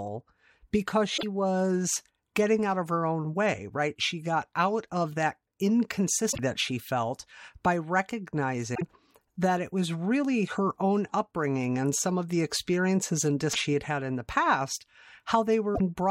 because she was getting out of her own way, right? She got out of that inconsistency that she felt by recognizing that it was really her own upbringing and some of the experiences and she had had in the past, how they were brought